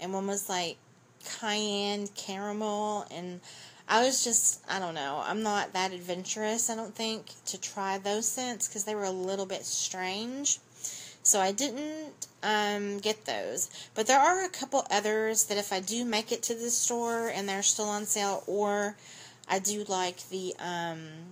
and one was like cayenne caramel, and I was just I don't know. I'm not that adventurous. I don't think to try those scents because they were a little bit strange. So I didn't um, get those. But there are a couple others that if I do make it to the store and they're still on sale, or I do like the um,